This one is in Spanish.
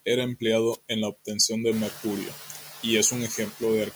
Era empleado en la obtención de mercurio y es un ejemplo de